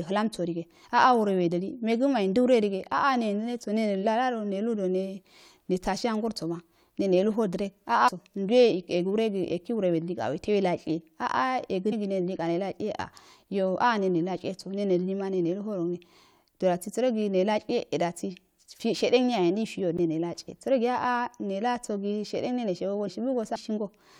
həlamsodige a a wre we dili megəma yenduw redige a a neyendəneso ne dəlalado neludo ne osiya ngorsoma nenaluho dərek a nduwe yegi wre ye kigi wre we dili ka weto wela tchiye a iyo a'a ne nedatchiyeso ne nedilima ne neluho rangne dodasi sə rogi ne latchiye e dasi shede ngee yahe ndei fihodu ne nelatchiye gərogi aa nelasogi shedengne neshego go neshibuso sabun ndishingo